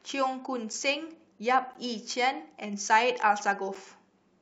Cheong Koon Seng Yap Ee Chian and Syed Alsagoff